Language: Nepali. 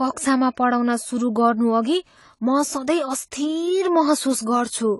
कक्षामा पढाउन सुरु गर्नुअघि म सधैँ अस्थिर महसुस गर्छु।